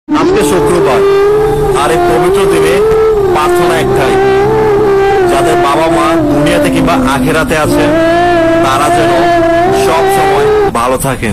শুক্রবার আর এই পবিত্র দিনে প্রার্থনা একটাই যাদের বাবা মা দুনিয়াতে কিংবা আখেরাতে আছে তারা যেন সব সময় ভালো থাকেন